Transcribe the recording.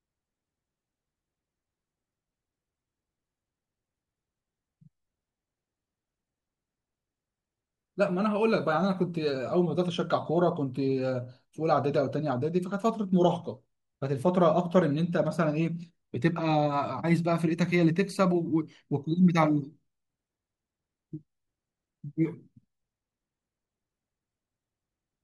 لا ما انا هقول لك بقى يعني انا كنت اول ما بدات اشجع كوره كنت في اولى اعدادي او تانية اعدادي فكانت فتره مراهقه كانت الفتره اكتر ان انت مثلا ايه بتبقى عايز بقى فرقتك هي اللي تكسب و- و- والقيم بتاع ال-